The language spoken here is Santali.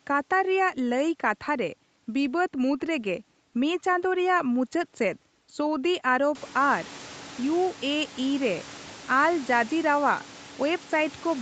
ᱠᱟᱛᱟᱨ ᱨᱮᱭᱟᱜ ᱞᱟᱹᱭ ᱠᱟᱛᱷᱟ ᱨᱮ ᱵᱤᱵᱟᱹᱫᱽ ᱢᱩᱫᱽ ᱨᱮᱜᱮ ᱢᱮᱹ ᱪᱟᱸᱫᱳ ᱨᱮᱭᱟᱜ ᱢᱩᱪᱟᱹᱫ ᱥᱮᱫ ᱥᱳᱣᱫᱤ ᱟᱨᱚᱵᱽ ᱟᱨ ᱤᱭᱩᱹᱮᱹᱤ ᱨᱮ ᱟᱞ ᱡᱟᱡᱤᱨᱟᱣᱟᱜ ᱳᱭᱮᱵᱽᱥᱟᱭᱤᱴ ᱠᱚ